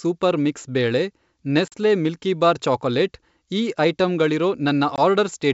super mix ಬೇಳೆ, Nestle Milkybar chocolate, ಈ ಐಟಂಗಳಿರೋ ನನ್ನ ಆರ್ಡರ್